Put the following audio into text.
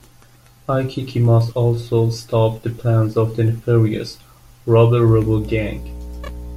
Ikki must also stop the plans of the nefarious "RubberRobo Gang".